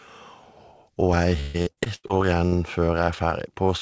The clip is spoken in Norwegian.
Og jeg har ett år igjen før jeg er ferdig på